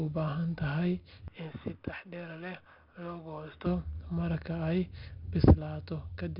u baahan tahay in si taxadar leh loo goosto marka ay bislaato,